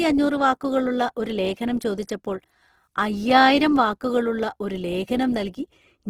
അഞ്ഞൂറ് വാക്കുകളുള്ള ഒരു ലേഖനം ചോദിച്ചപ്പോൾ അയ്യായിരം വാക്കുകളുള്ള ഒരു ലേഖനം നൽകി